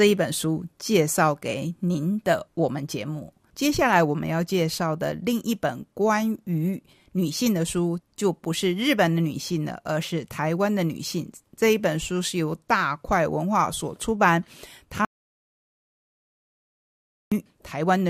一本书介绍给您的我们节目。接下来我们要介绍的另一本关于女性的书，就不是日本的女性了，而是台湾的女性。这一本书是由大块文化所出版，它》，台湾的